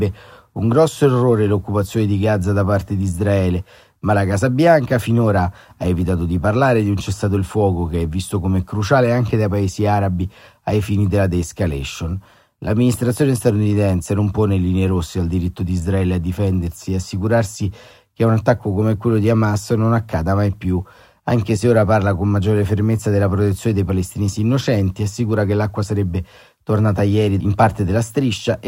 un grosso errore l'occupazione di Gaza da parte di Israele, ma la Casa Bianca finora ha evitato di parlare di un cessato il fuoco che è visto come cruciale anche dai paesi arabi ai fini della de-escalation. L'amministrazione statunitense non pone linee rosse al diritto di Israele a difendersi e assicurarsi che un attacco come quello di Hamas non accada mai più, anche se ora parla con maggiore fermezza della protezione dei palestinesi innocenti, assicura che l'acqua sarebbe tornata ieri in parte della striscia e